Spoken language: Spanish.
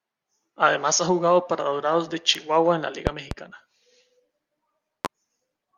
Además ha jugado para Dorados de Chihuahua en la Liga Mexicana.